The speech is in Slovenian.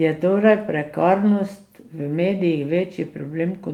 Je torej prekarnost v medijih večji problem